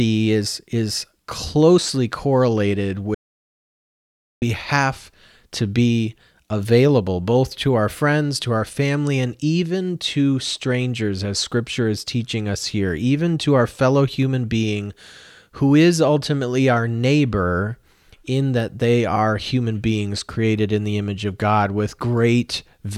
is is closely correlated with We have to be available both to our friends, to our family, and even to strangers, as scripture is teaching us here, even to our fellow human being who is ultimately our neighbor in that they are human beings created in the image of God with great